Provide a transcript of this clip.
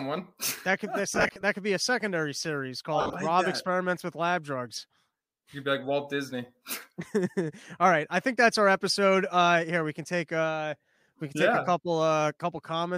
someone. that could that could that could be a secondary series oh, called like Rob that. Experiments with Lab Drugs. You'd be like Walt Disney. All right, I think that's our episode. Uh, here we can take uh we can take yeah. a couple uh couple comments